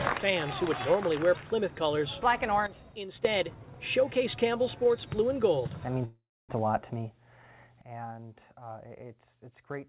fans who would normally wear Plymouth colors, black and orange, instead showcase Campbellsport's Blue and Gold. That means a lot to me, and uh, it's, it's great to